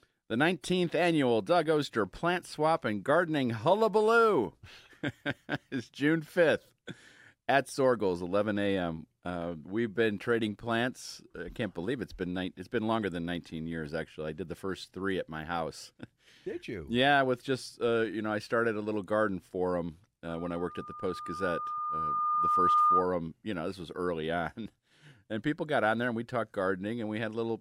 the 19th annual Doug Oster Plant Swap and Gardening Hullabaloo is June 5th at Soergel's, 11 a.m. Uh, we've been trading plants. I can't believe it's been ni- it's been longer than 19 years. Actually, I did the first three at my house. Did you? yeah, with just uh, you know, I started a little garden forum uh, when I worked at the Post Gazette. Uh, the first forum, you know, this was early on. and people got on there and we talked gardening and we had little